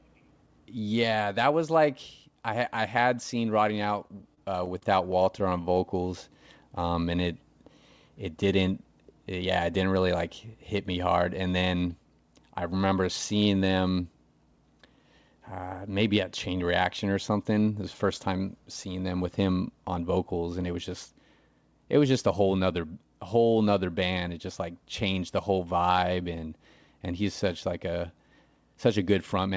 Yeah, that was like I I had seen Rotting Out uh, without Walter on vocals, um, and it it didn't yeah, it didn't really like hit me hard. And then I remember seeing them uh, maybe at Chain Reaction or something. It was first time seeing them with him on vocals, and it was just it was just a whole nother whole nother band. It just like changed the whole vibe, and and he's such like a such a good front